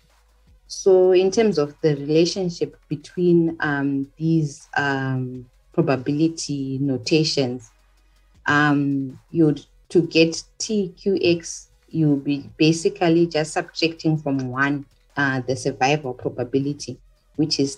So, in terms of the relationship between um, these um, probability notations, um, you'd to get TQX, you'll be basically just subtracting from one uh, the survival probability, which is